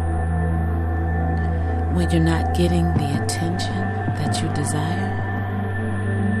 When you're not getting the attention that you desire,